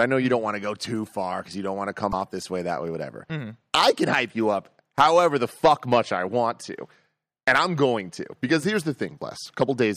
I know you don't want to go too far because you don't want to come off this way, that way, whatever. Mm-hmm. I can hype you up however the fuck much I want to. And I'm going to. Because here's the thing, Bless. A couple days